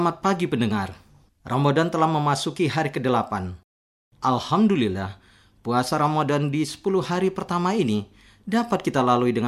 Selamat pagi pendengar. Ramadan telah memasuki hari ke-8. Alhamdulillah, puasa Ramadan di 10 hari pertama ini dapat kita lalui dengan